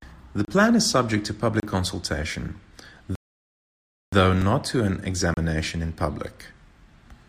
The plan is subject to public consultation, though not to an 'examination in public'.